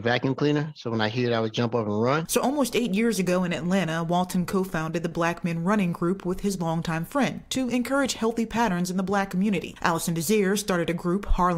vacuum cleaner. So when I hear it, I would jump up and run. So almost eight years ago in Atlanta, Walton co founded the Black Men Running Group with his longtime friend to encourage healthy patterns in the black community. Allison Desir started a group, Harlem